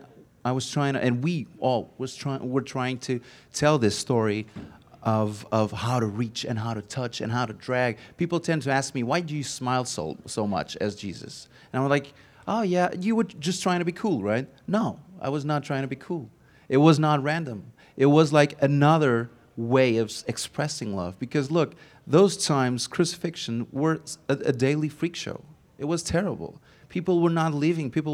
I was trying to, and we all was trying, were trying to tell this story of, of how to reach and how to touch and how to drag. People tend to ask me, why do you smile so, so much as Jesus? And I'm like, oh yeah, you were just trying to be cool, right? No, I was not trying to be cool. It was not random. It was like another way of expressing love. Because look, those times, crucifixion were a, a daily freak show. It was terrible. People were not leaving, people